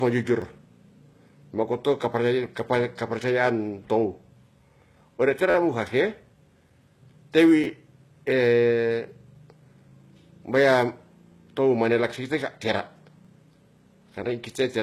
mo jujur. Makoto kaparcayaan tou, ore tera muhahe te wi' mbayam manelak site ka tera karna i kite tera